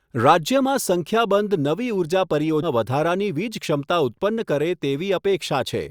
રાજ્યમાં સંખ્યાબંધ નવી ઉર્જા પરિયોજનાઓ વધારાની વીજ ક્ષમતા ઉત્પન્ન કરે તેવી અપેક્ષા છે.